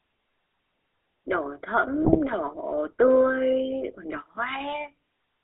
đỏ thẫm, đỏ tươi, còn đỏ hoe.